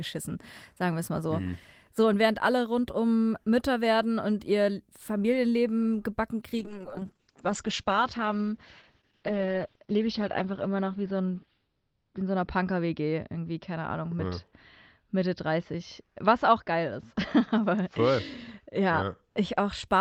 geschissen, sagen wir es mal so. Mhm. So, und während alle rundum Mütter werden und ihr Familienleben gebacken kriegen und was gespart haben, äh, lebe ich halt einfach immer noch wie so ein, in so einer Punker-WG, irgendwie, keine Ahnung, mit. Ja Mitte 30, was auch geil ist. Aber Voll. Ja, ja, ich auch sparen